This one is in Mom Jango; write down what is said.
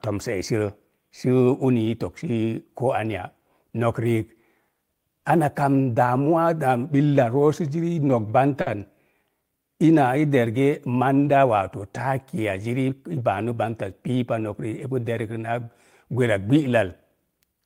tomsa esirə, sə uni i toksi ko aneya. Nok riik, ana kam roo sə ziri i nog bantan ina i der ge ziri baanu bantaz piipa, nok riik epu derək rə naa gwera gbiyal,